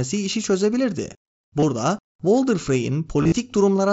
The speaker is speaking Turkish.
vermesi işi çözebilirdi. Burada Walder Frey'in politik durumlara